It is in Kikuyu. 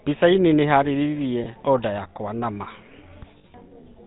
Pizza Inn nĩ ĩhaarĩirie order yakwa nama